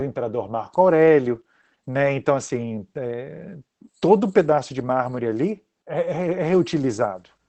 imperador Marco Aurélio, né? Então, assim, é, todo pedaço de mármore ali é, é, é reutilizado.